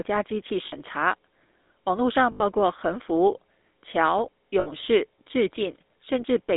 家机器审查，网络上包括“横幅”“桥”“勇士”“致敬”甚至“北